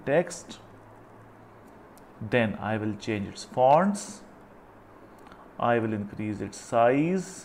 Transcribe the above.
text then I will change its fonts I will increase its size